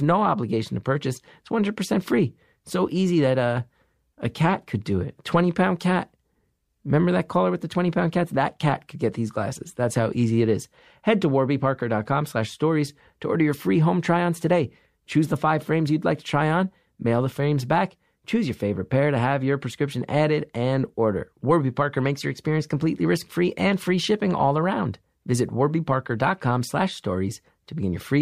no obligation to purchase. It's 100% free. So easy that a, uh, a cat could do it. 20 pound cat Remember that caller with the 20 pound cats? That cat could get these glasses. That's how easy it is. Head to warbyparker.com slash stories to order your free home try ons today. Choose the five frames you'd like to try on, mail the frames back, choose your favorite pair to have your prescription added, and order. Warby Parker makes your experience completely risk free and free shipping all around. Visit warbyparker.com slash stories to begin your free